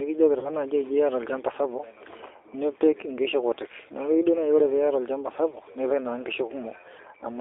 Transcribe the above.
mekijoki naji ji iyata olchamba sapuk, nipik inkishu kutik. Neku keu duo nai ore piata olchamba sapuk, nipik naa nkishu kumok, amu